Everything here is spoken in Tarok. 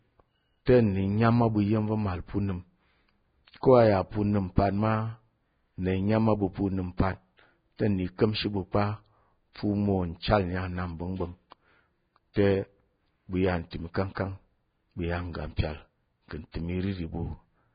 Te nna i nyám a ɓu iya̱m va̱ màl pu unəm ko. A yà pa̱ n nəm mpat ma na i nyám a ɓu pu nəm mpat te nna i ka̱mshi ɓu kpa pa̱ u mwo nchal nyar nnap mɓa̱ngɓa̱ng te ɓu ya ntəm ikangkang. Ɓu ya ngga mpyal ka̱ ntəm iriri ɓu